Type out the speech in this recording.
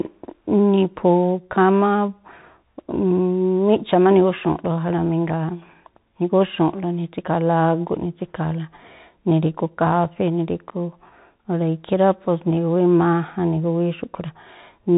niphu khámá, miꞌcha̱ má nigúxu̱u̱nꞌlo ja rá mí, jngáa̱ nigúxu̱u̱nꞌlo ni̱tsi̱kha̱a̱la agu̱ꞌ, ni̱tsi̱kha̱a̱la, ni̱rígu khafée̱ ni̱rígu, o̱ra̱ ikhí rá, pos ni̱gu̱wíí majan ni̱gu̱wíí xúꞌkhui̱ rá,